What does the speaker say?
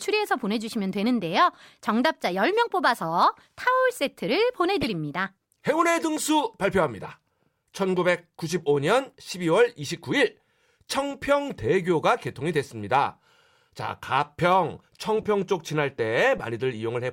추리해서 보내주시면 되는데요. 정답자 10명 뽑아서 타월 세트를 보내드립니다. 행운의 등수 발표합니다. 1995년 12월 29일 청평대교가 개통이 됐습니다. 자, 가평, 청평 쪽 지날 때 많이들 이용을 해